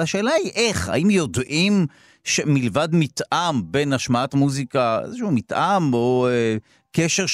השאלה היא איך, האם יודעים שמלבד מתאם בין השמעת מוזיקה, איזשהו מתאם או אה, קשר